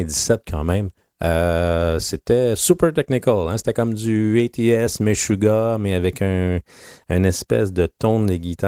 quand même. Euh, c'était super technical. Hein. C'était comme du ATS Meshuga, mais avec un, une espèce de ton de guitare,